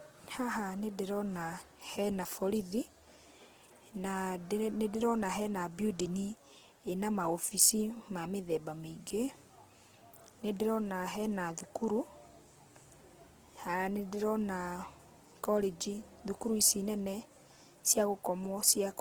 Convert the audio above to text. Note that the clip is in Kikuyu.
Haha nĩndĩrona hena borithi, na nĩndĩrona hena building ĩna maobici ma mĩthemba mĩingĩ. Nĩndĩrona hena thukuru, nĩndĩrona korĩnji, thukuru ici nene cia gũkomwo cia